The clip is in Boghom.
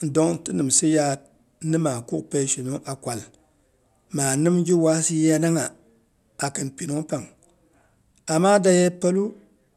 Dong ti nimsa yaadni maa kuk peishinung a kwal, man nimgi waas yanangha akin pinung pang ama daye pətu,